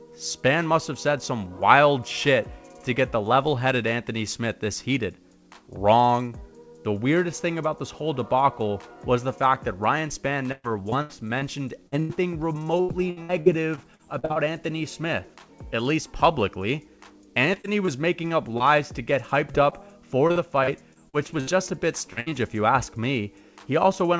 Spann must have said some wild shit to get the level headed Anthony Smith this heated. Wrong. The weirdest thing about this whole debacle was the fact that Ryan Spann never once mentioned anything remotely negative about Anthony Smith, at least publicly. Anthony was making up lies to get hyped up for the fight, which was just a bit strange if you ask me. He also went